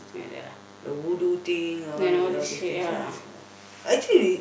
something like that lah and all these